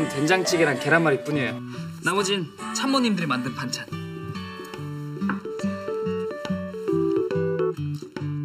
된장찌개랑 계란말이뿐이에요. 나머진 참모님들이 만든 반찬.